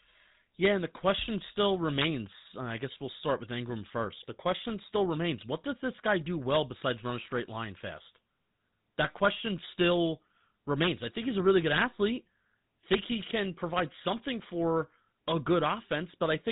Yeah, and the question still remains. I guess we'll start with Engram first. The question still remains: What does this guy do well besides run a straight line fast? That question still remains. I think he's a really good athlete. Think he can provide something for a good offense, but I think